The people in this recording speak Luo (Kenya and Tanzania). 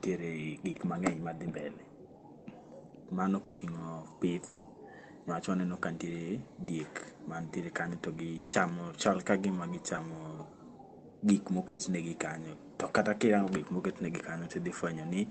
ntiere gikmang'eny madhi mbele. Mano koting'o pith nwach waneno ka ntie diek mantiere kanyo to chal ka gima gichamo gik moketnegi kanyo to kata kirango gik moketnegi kanyo tidhi fwenyo ni